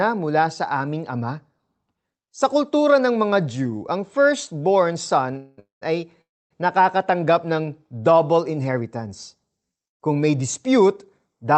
mula sa aming ama." Sa kultura ng mga Jew, ang firstborn son ay nakakatanggap ng double inheritance. Kung may dispute,